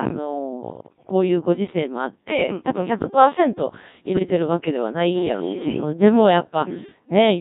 のーうん、こういうご時世もあって多分100%入れてるわけではないやろうけど、うん、でもやっぱ、うん、ねイ